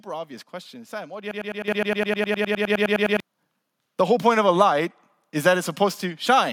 obvious question Sam, why do you the whole point of a light is that it's supposed to shine.